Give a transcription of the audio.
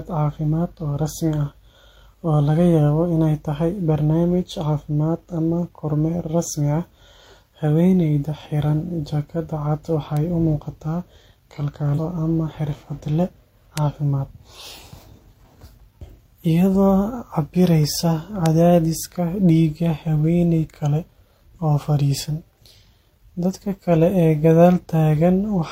caafimaad oo rasmi ah, oo laga yaabo inay tahay barnaamij caafimaad ama kormeer rasmi ah. Haweeneyda xiran jaakadda cad waxay u muuqataa kalkaaliso ama xirfadle caafimaad, iyadoo cabbiraysa cadaadiska dhiigga haweeney kale oo fariisan. Dadka kale ee gadaal taagan